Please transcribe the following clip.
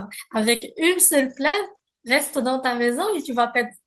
Avec une seule plainte, reste dans ta maison et tu vas pe-